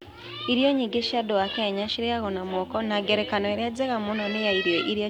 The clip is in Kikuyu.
Irio nyingĩ cia andũ a Kenya ciarĩaga na moko, na ngerekano ĩrĩa njega mũno nĩ ya irio iria